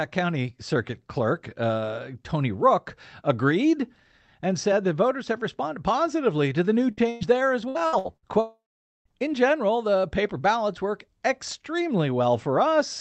County Circuit Clerk uh, Tony Rook agreed and said that voters have responded positively to the new change there as well. Quote, in general, the paper ballots work extremely well for us,